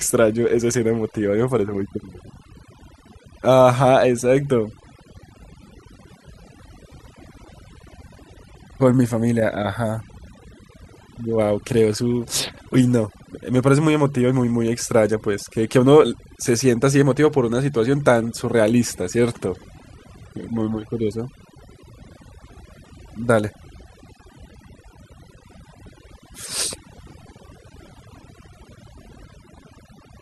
extraño esa escena emotiva, a mí me parece muy curioso. Ajá, exacto. Con mi familia, ajá. Wow, creo su. Uy, no. Me parece muy emotivo y muy, muy extraña, pues, que, que uno se sienta así emotivo por una situación tan surrealista, ¿cierto? Muy, muy curioso. Dale.